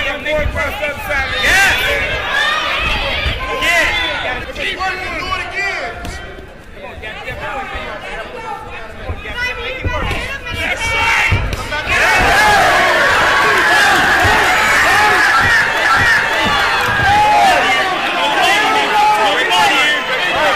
I'm going across the other side. Yes. Yeah. Yeah. Yeah. Yeah. Yeah. Yeah.